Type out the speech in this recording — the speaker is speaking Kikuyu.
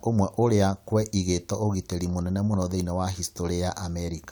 ũmwe ũria kwa igito ũgitĩri mũnene mũno thĩinĩ wa historĩ ya Amerika.